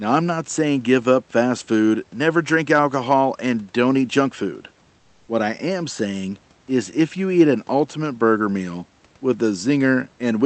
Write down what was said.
Now, I'm not saying give up fast food, never drink alcohol, and don't eat junk food. What I am saying is if you eat an ultimate burger meal with a zinger and